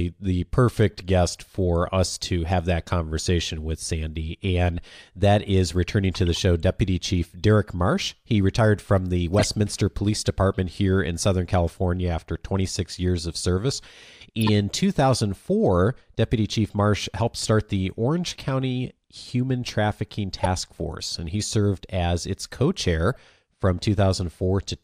the perfect guest for us to have that conversation with Sandy. And that is returning to the show, Deputy Chief Derek Marsh. He retired from the Westminster Police Department here in Southern California after 26 years of service. In 2004, Deputy Chief Marsh helped start the Orange County Human Trafficking Task Force, and he served as its co chair from 2004 to